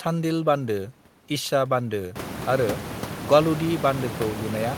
"चान्डील बान्दो, इच्छा बान्दो आरो गालुडीह बान्दोखौ लुनाया